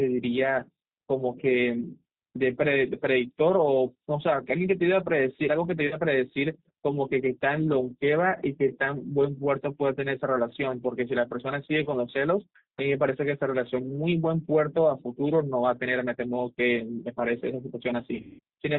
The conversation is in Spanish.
diría? Como que de, pre- predictor o, o sea, que alguien que te iba a predecir, algo que te a predecir como que qué tan longeva y qué tan buen puerto puede tener esa relación, porque si la persona sigue con los celos, a mí me parece que esa relación muy buen puerto a futuro no va a tener, me temo que me parece esa situación así. Sin